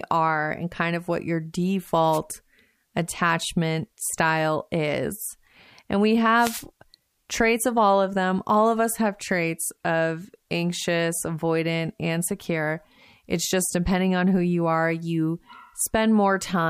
are and kind of what your default attachment style is. And we have traits of all of them. All of us have traits of anxious, avoidant, and secure. It's just depending on who you are, you spend more